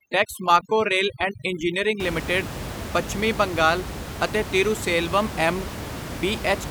Texmaco rail and engineering limited, ਪੱਛਮੀ ਬੰਗਾਲ ਅਤੇ Thiruselvam M, BHEL